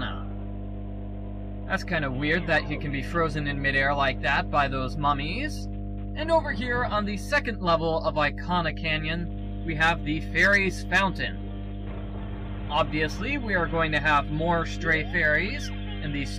That's kind of weird that he can be frozen in midair like that by those mummies. And over here on the second level of Ikana Canyon, we have the Fairies Fountain. Obviously, we are going to have more stray fairies in the